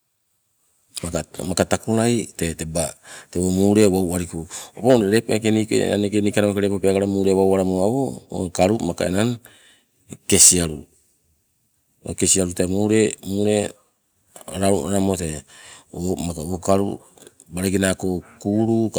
takolai tee taba tewo muule lepo wau aliko, opong lepo meeke niike nikanoke peekala muule wau alamo awo o kalu maka enang kesialu. O kesialu tee muule, muule launu alamo tee maka o kalu, wanlenge nako ka kuulu ka